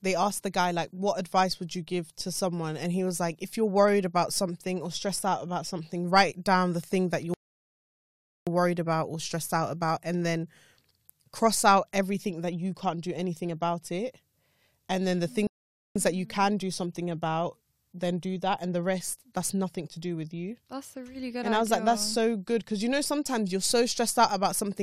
they asked the guy like what advice would you give to someone and he was like if you're worried about something or stressed out about something write down the thing that you're worried about or stressed out about and then cross out everything that you can't do anything about it and then the things that you mm. can do something about then do that and the rest that's nothing to do with you that's a really good and idea. i was like that's so good because you know sometimes you're so stressed out about something